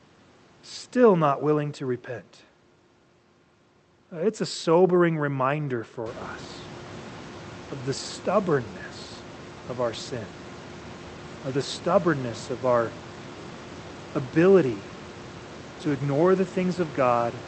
still not willing to repent. Uh, it's a sobering reminder for us of the stubbornness of our sin, of the stubbornness of our ability to ignore the things of God,